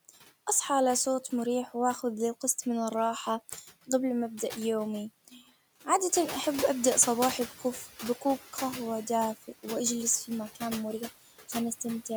اصحى على صوت مريح واخذ قسط من الراحة قبل مبدأ يومي عادة احب ابدأ صباحي بكوب قهوة دافيء وأجلس في مكان مريح عشان أستمتع